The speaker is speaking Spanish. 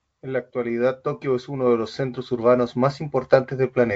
En la actualidad Tokio es uno de los centros urbanos más importantes del planeta.